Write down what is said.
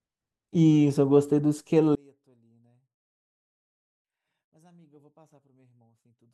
Isso, eu gostei do esqueleto ali, né? Mas, amiga, eu vou passar pro meu irmão, assim, tudo